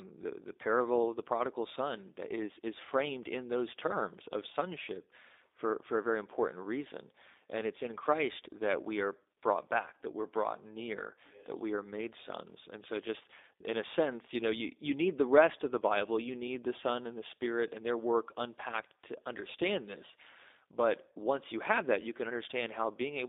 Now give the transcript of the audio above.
the, the parable of the prodigal son that is, is framed in those terms of sonship for, for a very important reason. And it's in Christ that we are brought back, that we're brought near, yes. that we are made sons. And so, just in a sense, you know, you, you need the rest of the Bible, you need the Son and the Spirit and their work unpacked to understand this. But once you have that, you can understand how being able